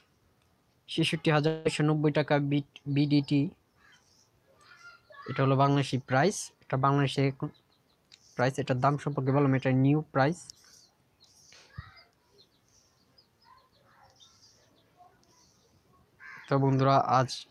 ছেষট্টি হাজার নয়শো নব্বই টাকা বিডিটি এটা হলো বাংলাদেশি প্রাইস এটা বাংলাদেশে প্রাইস এটার দাম সম্পর্কে বললাম এটা নিউ প্রাইস তো বন্ধুরা আজ